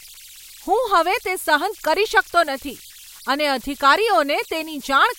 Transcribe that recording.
હું હવે તે સહન કરી શકતો નથી અને અધિકારીઓને તેની જાણ